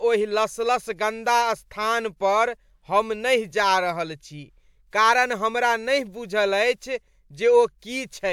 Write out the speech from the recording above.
ओहि लसलस गन्दा स्थान पर हम नहि जा रहल छी कारण हमरा नहि बूझल अछि जे ओ की